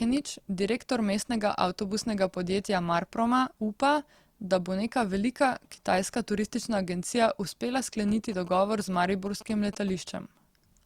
Majhenič, direktor mestnega avtobusnega podjetja Marproma, upa, da bo neka velika kitajska turistična agencija uspela skleniti dogovor z mariborskim letališčem.